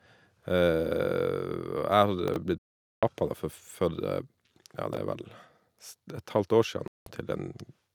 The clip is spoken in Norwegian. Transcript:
Jeg hadde blitt pappa, da, fo for, ja det er vel s det er et halvt år siden nå, til en